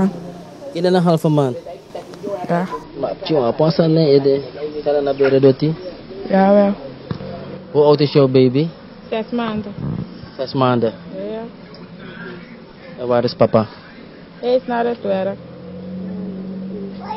ina na halfa man ya ma pchi wa pensa na ede eh, kana na bere doti ya wa. Wo old is baby? Ses mande. Ses mande. Ya. Ya waar waris papa? Es na naar